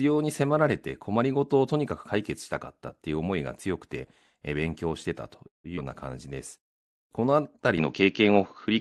要に迫られて困りごとをとにかく解決したかったっていう思いが強くて、えー、勉強してたといううな感じです。このあたりの経験を振り返って